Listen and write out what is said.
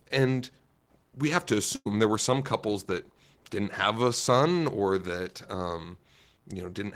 And we have to assume there were some couples that didn't have a son or that um, you know didn't